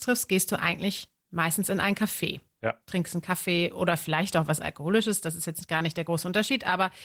triffst, gehst du eigentlich meistens in ein Café. Ja. Trinkst einen Kaffee oder vielleicht auch was Alkoholisches. Das ist jetzt gar nicht der große Unterschied, aber